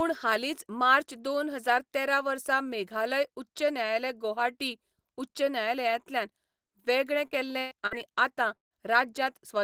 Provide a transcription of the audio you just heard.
पूण हालींच मार्च दोन हजार तेरा वर्सा मेघालय उच्च न्यायालय गौहाटी उच्च न्यायालयांतल्यान वेगळें केल्लें आनी आतां राज्यांत